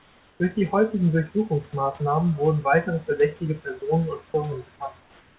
Durch die heutigen Durchsuchungsmaßnahmen wurden weitere verdächtige Personen und Firmen bekannt.